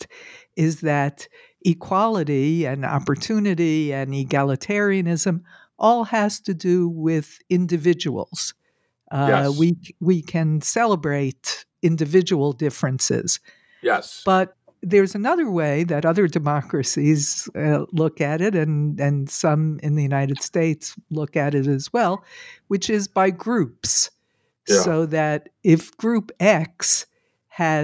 is that equality and opportunity and egalitarianism all has to do with individuals. Uh, yes. We we can celebrate individual differences. Yes, but there's another way that other democracies uh, look at it, and, and some in the United States look at it as well, which is by groups. Yeah. So that if group X has